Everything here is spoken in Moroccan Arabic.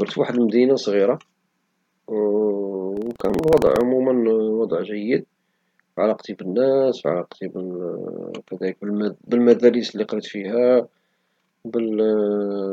فواحد المدينة صغيرة وكان الوضع عمووا وضع جيد في علاقتي بالناس وعلاقتي كذلك بالمدارس لي قريت فيها وبالناس